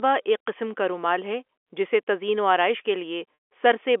ایک قسم کا رومال ہے، جسے تزئین و آرائش کے لیے سر سے